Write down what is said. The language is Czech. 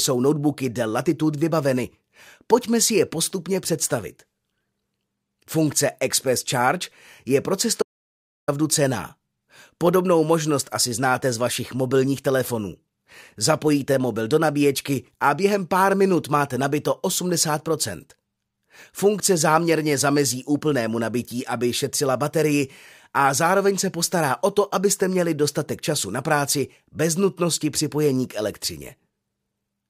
jsou notebooky Dell Latitude vybaveny. Pojďme si je postupně představit. Funkce Express Charge je pro cestování opravdu cená. Podobnou možnost asi znáte z vašich mobilních telefonů. Zapojíte mobil do nabíječky a během pár minut máte nabito 80 Funkce záměrně zamezí úplnému nabití, aby šetřila baterii a zároveň se postará o to, abyste měli dostatek času na práci bez nutnosti připojení k elektřině.